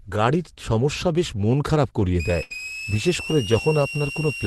গাড়ির সমস্যা বেশ মন খারাপ করিয়ে দেয়, বিশেষ করে যখন আপনার কোনও প্ল্যান